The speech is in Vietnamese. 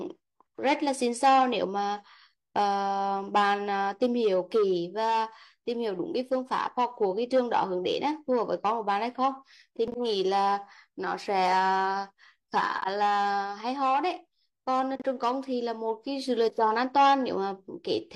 rất là xịn sò nếu mà ờ, bạn à, tìm hiểu kỹ và tìm hiểu đúng cái phương pháp học của cái trường đó hướng đến á phù hợp với con của bạn hay không thì mình nghĩ là nó sẽ à, khá là hay ho đấy còn trường công thì là một cái sự lựa chọn an toàn nếu mà kể